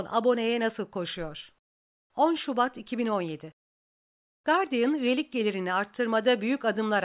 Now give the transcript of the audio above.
aboneye nasıl koşuyor? 10 Şubat 2017 Guardian üyelik gelirini arttırmada büyük adımlar